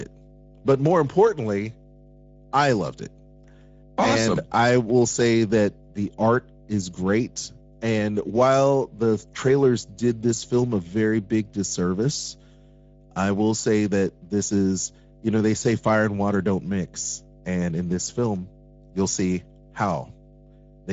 it. But more importantly, I loved it. Awesome. And I will say that the art is great. And while the trailers did this film a very big disservice, I will say that this is, you know, they say fire and water don't mix. And in this film, you'll see how they